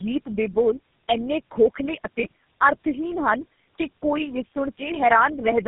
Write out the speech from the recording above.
ਗੀਤ ਦੇ ਬੋਲ ਇੰਨੇ ਖੋਖਲੇ ਅਤੇ ਅਰਥਹੀਣ ਹਨ ਕੀ ਕੋਈ ਵੀ ਸੁਣ ਕੇ ਹੈਰਾਨ ਰਹਿ